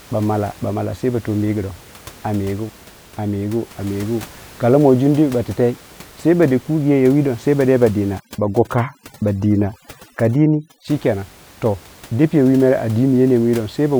balla balla sai ba tu migu don a migu, a migu amigu ka lamuwai jumduyei ba tintai sai kugiya ba dina ba goka ka dini shikenen toh sai yo wii a diman yo nem wii sai yo wii a diman yo nem wii sai ba